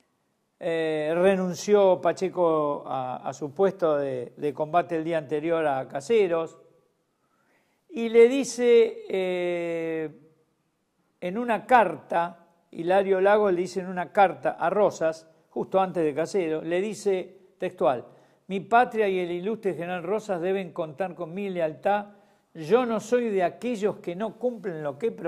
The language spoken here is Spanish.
eh, renunció Pacheco a, su puesto de, combate el día anterior a Caseros y le dice eh, en una carta, Hilario Lago le dice en una carta a Rosas, justo antes de Caseros, le dice textual, mi patria y el ilustre general Rosas deben contar con mi lealtad. Yo no soy de aquellos que no cumplen lo que